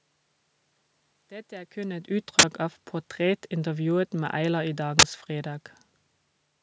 Dette er kun et utdrag av portrettintervjuet med Aylar i dagens FREDAG.